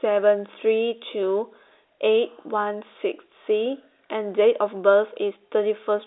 seven three two eight one six C and Date of birth IS thirty First